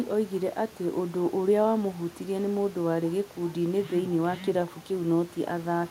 oigire atĩ ũndũ ũrĩa wamũhutirie nĩ mũndũ warĩ gĩkundi-inĩ thĩinĩ wa kĩrabu kĩu no ti athaki